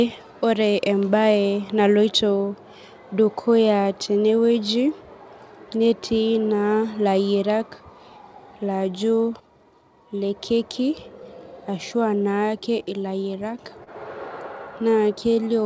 ore embaye naloyo dukuya teneweji netii naa laiyerak laijo le keki ashu naa ilaiyersk ashu naa keilioo